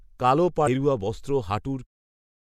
কালো পাড়ের গেরুয়া বস্ত্র হাঁটুর নীচে শেষ